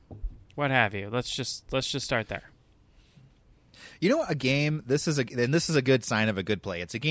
what have you? Let's just let's just start there. You know, a game. This is a and this is a good sign of a good play. It's a